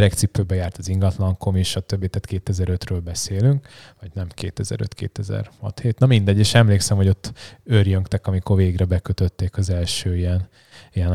gyerekcipőbe járt az ingatlankom, és a többi, tehát 2005-ről beszélünk, vagy nem 2005-2006 na mindegy, és emlékszem, hogy ott őrjöngtek, amikor végre bekötötték az első ilyen ilyen nem